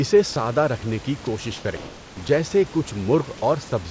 اسے سادہ رکھنے کی کوشش کریں، جیسے کچھ مرغ اور سبزیاں